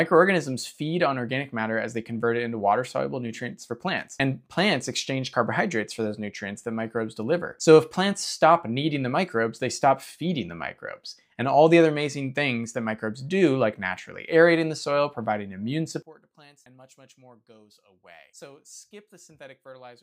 microorganisms feed on organic matter as they convert it into water soluble nutrients for plants, and plants exchange carbohydrates for those nutrients that microbes deliver. So, if plants stop needing the microbes, they stop feeding the microbes and all the other amazing things that microbes do, like naturally aerating the soil, providing immune support to plants, and much, much more goes away. So skip the synthetic fertilizers